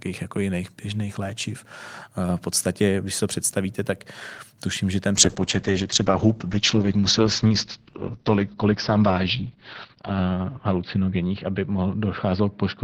jako jiných běžných léčiv. Uh, v podstatě, když se to představíte, tak uh, Tuším, že ten přepočet je, že třeba hub by člověk musel sníst eh, tolik, kolik sám váží a eh, halucinogenních, aby mohl docházel k poškození